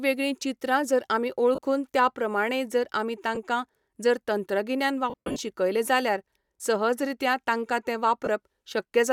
वेगवेगळीं चित्रां जर आमी ओळखून त्या प्रमाणें जर आमी तांकां जर तंत्रगिन्यान वापरूंक शिकयलें जाल्यार सहज रित्या तांकां तें वापरप शक्य